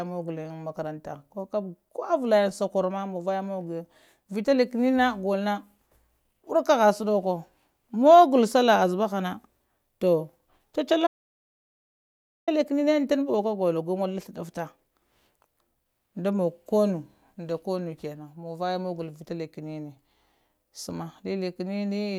mughulo in makaranta ko avalayin sakuro na muŋvaya mogo vita litinina gəlo na worka hgha suɗoko mogol sallah asubaha na tu cu-culu likənən nə intaɓo kagolo gomolo sladufta da mogo konuwo da konuwo kənan muŋvayə mogolo vita likənənə suma lənkənəna,